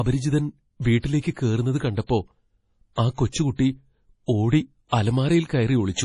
അപരിചിതൻ വീട്ടിലേക്ക് കേറുന്നത് കണ്ടപ്പോ ആ കൊച്ചുകുട്ടി ഓടി അലമാരയിൽ കയറി ഒളിച്ചു.